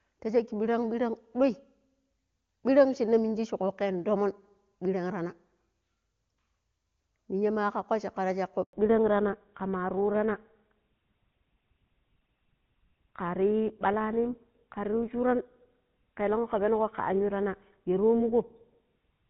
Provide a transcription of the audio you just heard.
sheki ɓiran ɓiran ɗuai ɓiran shina minji shi kokeno tomon biran tana ninya ma kako shakar shako biran tana kamar yu rana kaari balanim kar yu shuran keelanku ka pengo ka an yu tana ya romgo